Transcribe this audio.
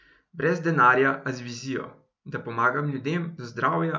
Brez denarja, a z vizijo: "Da pomagam ljudem do zdravja